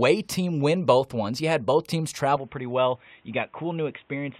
team win both ones. You had both teams travel pretty well. You got cool new experiences